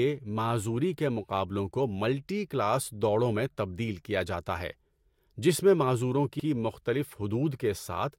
معذوری کے مقابلوں کو 'ملٹی کلاس' دوڑوں میں تبدیل کیا جاتا ہے جس میں معذوروں کی مختلف حدود کے ساتھ